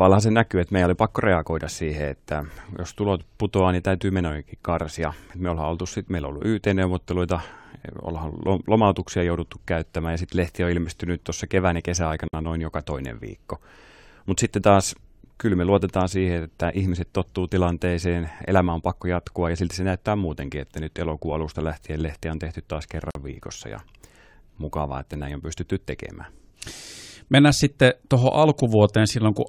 tavalla se näkyy, että meillä oli pakko reagoida siihen, että jos tulot putoaa, niin täytyy menoikin karsia. Me ollaan oltu sitten, meillä on ollut YT-neuvotteluita, ollaan lomautuksia jouduttu käyttämään ja sitten lehti on ilmestynyt tuossa kevään ja kesäaikana noin joka toinen viikko. Mutta sitten taas kyllä me luotetaan siihen, että ihmiset tottuu tilanteeseen, elämä on pakko jatkua ja silti se näyttää muutenkin, että nyt elokuun alusta lähtien lehtiä on tehty taas kerran viikossa ja mukavaa, että näin on pystytty tekemään. Mennään sitten tuohon alkuvuoteen silloin, kun